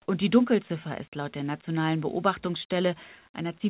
Und die Dunkelziffer ist laut der Nationalen Beobachtungsstelle, einer